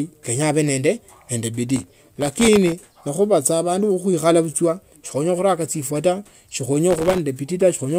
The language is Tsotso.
kenyakha abe nende bidi nakhuba sa abandu ba khukhala buchiwa si khuenya khuraka chifwa si khuenya khuba nende bidi taa sikhusi